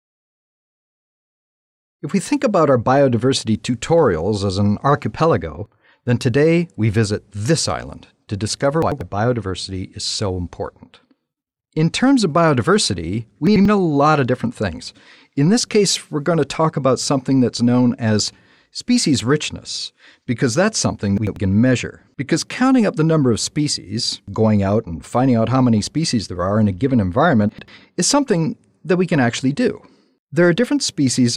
If we think about our biodiversity tutorials as an archipelago, then today we visit this island to discover why biodiversity is so important. In terms of biodiversity, we mean a lot of different things. In this case, we're going to talk about something that's known as species richness, because that's something that we can measure. Because counting up the number of species, going out and finding out how many species there are in a given environment, is something that we can actually do. There are different species